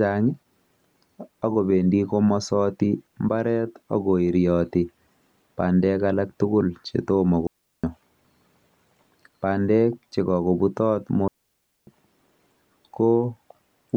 chechang akowendi komasoti mbaret akoirioti bandek alak tugul chetomo Bandek chekakobutot mosonik ko